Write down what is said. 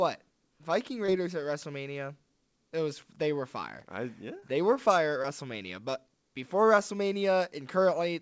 what. Viking Raiders at WrestleMania, it was they were fire. I, yeah. They were fire at WrestleMania, but before WrestleMania and currently,